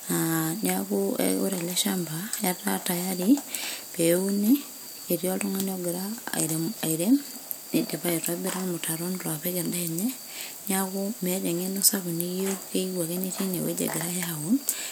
naa niaku ore ele shamba etaa tayari peyie euni etii oltungani ogira airem neidipa aitobira irmutaron oopik endaa enye niaku meeta engeno sapuk niyieu , keyieu ake nitii enewueji egirai aaun